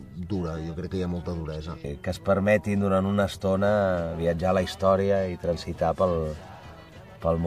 dura, jo crec que hi ha molta duresa. Que es permetin durant una estona viatjar a la història i transitar pel, pel